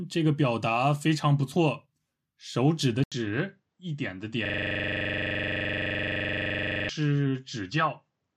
这个表达非常不错，“手指”的指，“一点”的点是指教，